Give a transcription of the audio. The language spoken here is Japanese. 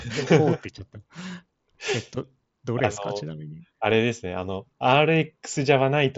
ほうって言っちゃった。えっと、どれですかちなみに。あれですね、あの、RX ジャバナイ